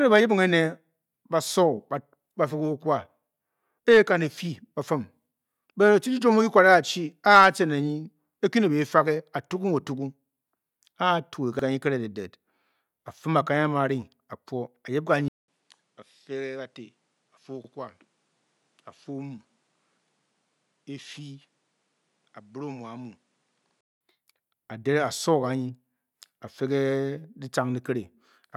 ba a yibing ene ba-so ba-fe ki kwa, e e-kan e-fii bafim bot ochichi chiom mu okware a-chi, a a tce ne nyi, e-kwu ne běfage, a-tugung o-tugung. a a-tuge kanyi kerededed. A-fim aka nyi a-muu a-ring a-piio a-yib gangi a-fe ge kate a-fe okwa, a-fe ge kate a-fe okwa, a-fe omu e-fii, a-bire omu amu, a-dire a-so ganyi a-fe ke ditcang di kirè